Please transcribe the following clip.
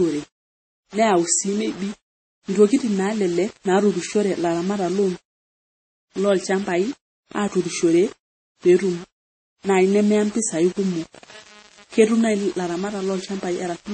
neyau sii maybe intokitin naalelek naaturishore ilaramatak loolchampai, aaturishore peetum naena i nemeya mpisai kumok. ketum naaji ilaramatak loo loolchampai, arashu